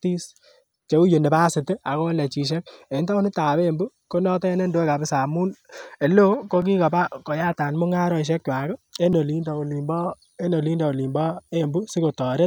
cheu university ak colejisiek en taonit ab Embu ko notet nendoe kabisa amun eleoo kokikoba koyatat mung'arosiek kwak ih en olindo olin bo Embu sikotoret